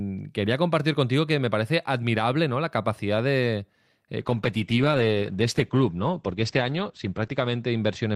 mm, quería compartir contigo que me parece admirable ¿no? la capacidad de, eh, competitiva de, este club, ¿no? Porque este año, sin prácticamente inversión en